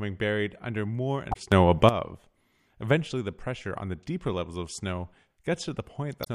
buried under more and snow above. Eventually, the pressure on the deeper levels of snow gets to the point snow's